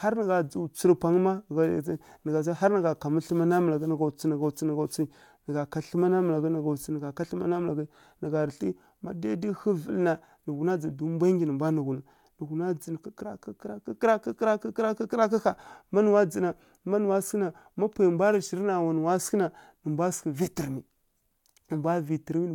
har nǝ gha dzǝ tsǝrǝ pwangǝ má har nǝ gha kamǝ thlǝma namalaghǝ, nǝ gha tswi, nǝ gha tswi, nǝ gha tswi, nǝ gha ká thlǝma namalaghǝ nǝ gha tswi, nǝ gha ká thlǝma namalaghǝ, nǝ gha thli ma dai-dai ghǝvǝlǝ na, mbwa nggyi nǝ mbwa nǝ ghunu. Nǝ ghuna dzǝ kǝkǝrakǝ, kǝkǝrakǝ, kǝkǝrakǝ, kǝkǝrakǝ, kǝkǝrakǝ kǝkǝrakǝ, kǝkǝrakǝ ƙha ma nuwa dzǝ na, ma nuwa sǝghǝ na, ma pwai mbwarǝ shirǝ na wa nuwa sǝghǝ na, nǝ mbwa sǝghǝ vi tǝrmǝ, nǝ mbwa vi tǝrmǝ, nǝ